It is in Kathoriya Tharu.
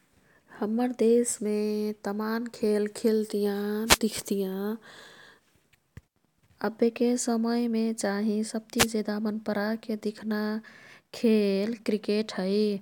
हम्मर देशमे तमान् खेल खिल्तियाँ, दिख्तियाँ। अब्बेके समयमे चाहिँ सब्तिजेदा मनपराके दिख्ना खेल क्रिकेट है।